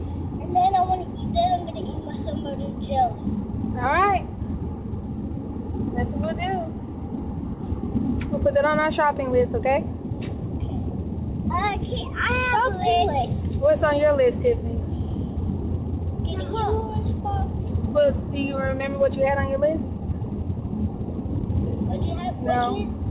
And then I want to eat. Then I'm gonna eat my summer jelly. All right. That's what we'll do. We'll put that on our shopping list, okay? Okay. Okay. I have shopping list. list. What's on your list, Tiffany? Give me but do you remember what you had on your list? What you have? No.